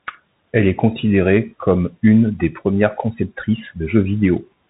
Elle est considérée comme une des premières conceptrices de jeux vidéo.